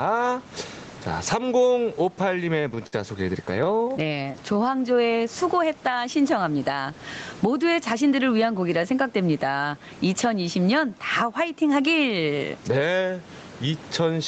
자, 3058님의 문자 소개해 드릴까요? 네. 조항조의 수고했다 신청합니다. 모두의 자신들을 위한 곡이라 생각됩니다. 2020년 다 화이팅 하길. 네. 2019